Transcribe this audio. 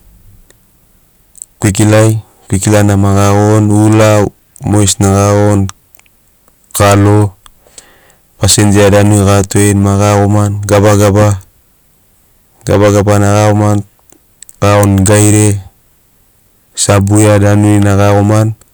kwikila ai kwikilana ma ga iagoni hula o mogesina ga iagoni kalo passenger danuri ga torerini ma ga iagomani gabagaba. Gabagaba nag a iagomani ga iagoni gaire, sabuia danurina ga iagomani